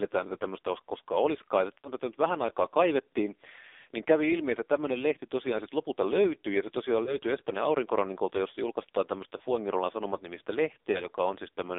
kielletään, että tämmöistä olisi koskaan olisikaan. Ja sitten tätä nyt vähän aikaa kaivettiin, niin kävi ilmi, että tämmöinen lehti tosiaan sitten lopulta löytyy, ja se tosiaan löytyy Espanjan aurinkorannikolta, jossa julkaistaan tämmöistä Fuengirolan sanomat nimistä lehtiä joka on siis tämmöinen